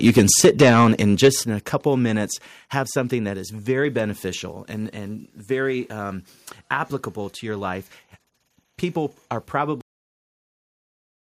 you can sit down and just in a couple of minutes have something that is very beneficial and and very um, applicable to your life people are probably